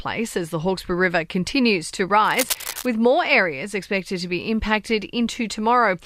place as the Hawkesbury River continues to rise, with more areas expected to be impacted into tomorrow,